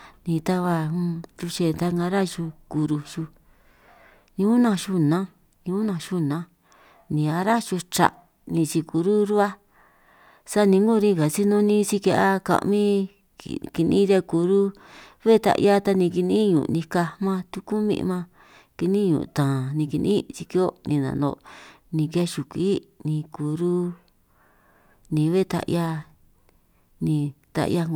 ni ta ba unn xuche ta nga ruhua xuj kuruj xuj, ni unanj xuj nnanj ni unanj xuj nnanj ni ará xuj chra' ni si kurú ruhuaj, sani 'ngo rin nga si nun niin' kihia ka'min kiniin ñan kuru, bé ta 'hia ta ni kiniín' ñun' nikaj man tukumin' man kiniin' ñun' tan ni kiniin' si kihio', ni nano' ni kihiaj xukwí' ni kuru ni bé ta 'hia ni ta 'hiaj 'ngo